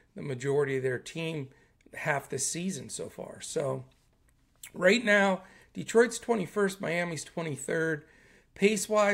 the majority of their team half the season so far. So right now, Detroit's 21st, Miami's 23rd. Pace wise,